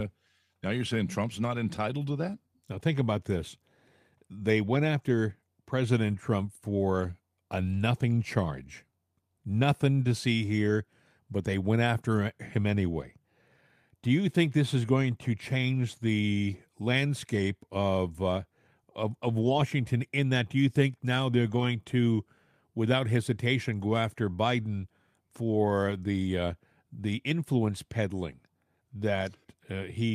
to. Now you're saying Trump's not entitled to that? Now think about this. They went after President Trump for a nothing charge. Nothing to see here but they went after him anyway. Do you think this is going to change the landscape of, uh, of, of Washington in that do you think now they're going to, without hesitation, go after Biden for the, uh, the influence peddling that uh, he's